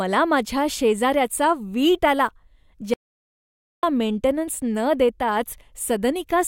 मला माझ्या शेजाऱ्याचा वीट आला, ज्याला मेंटेनन्स न देताच सदनिका